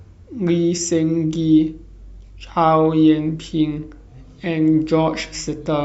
Lee Seng Gee Chow Yian Ping and George Sita